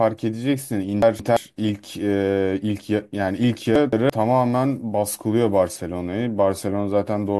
fark edeceksin. Inter ilk e, ilk ya- yani ilk yarı tamamen baskılıyor Barcelona'yı. Barcelona zaten